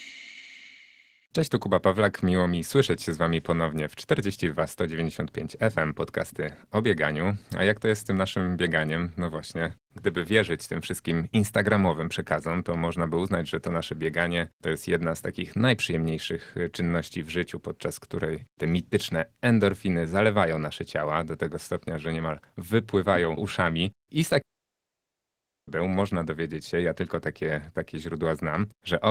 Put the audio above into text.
Cześć, tu Kuba Pawlak. Miło mi słyszeć się z wami ponownie w 42 195 FM podcasty o bieganiu. A jak to jest z tym naszym bieganiem? No właśnie, Gdyby wierzyć tym wszystkim instagramowym przekazom, to można by uznać, że to nasze bieganie to jest jedna z takich najprzyjemniejszych czynności w życiu, podczas której te mityczne endorfiny zalewają nasze ciała do tego stopnia, że niemal wypływają uszami. I z takich źródeł można dowiedzieć się, ja tylko takie, takie źródła znam, że